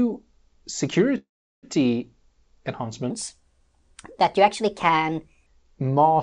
security enhancements that you actually can mask